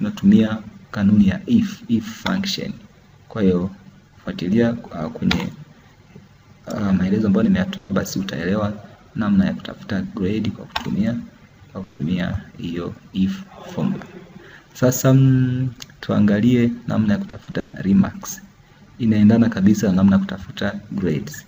tunatumia kanuni ya if, if function. Kwa hiyo fuatilia uh, kwenye uh, maelezo ambayo nimeyatoa, basi utaelewa namna ya kutafuta grade kwa kutumia kwa kutumia hiyo if formula. Sasa mm, tuangalie namna ya kutafuta remarks inaendana kabisa na namna kutafuta grades.